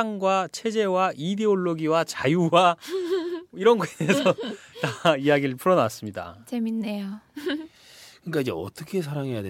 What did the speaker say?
사랑과 체제와 이데올로기와 자유와 이런 거에 대해서 이야기를 풀어놨습니다. 재밌네요. 그러니까 이제 어떻게 사랑해야